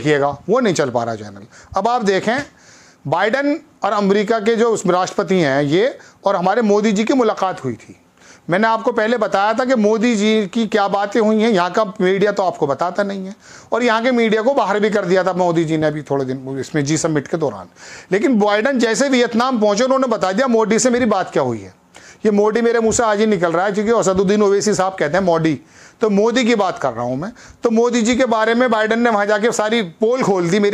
देखिएगा वो नहीं चल पा रहा चैनल अब आप देखें बाइडन और अमरीका के जो राष्ट्रपति हैं ये और हमारे मोदी जी की मुलाकात हुई थी मैंने आपको पहले बताया था कि मोदी जी की क्या बातें हुई हैं यहाँ का मीडिया तो आपको बताता नहीं है और यहाँ के मीडिया को बाहर भी कर दिया था मोदी जी ने अभी थोड़े दिन इसमें जी समिट के दौरान लेकिन बाइडन जैसे वियतनाम पहुँचे उन्होंने बता दिया मोदी से मेरी बात क्या हुई है ये मोदी मेरे मुँह से आज ही निकल रहा है क्योंकि असदुद्दीन ओवैसी साहब कहते हैं मोदी तो मोदी की बात कर रहा हूँ मैं तो मोदी जी के बारे में बाइडन ने वहाँ जाके सारी पोल खोल दी मेरी